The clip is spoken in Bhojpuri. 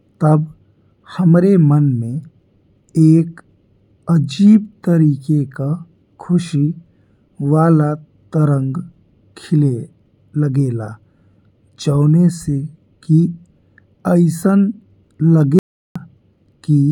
तब हमरे मन में एक अजीब तरीके का खुशी वाला तरंग खिले लागेला। जौन से कि अइसन लागेला कि